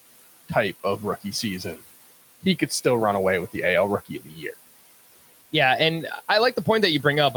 type of rookie season. He could still run away with the AL rookie of the year. Yeah, and I like the point that you bring up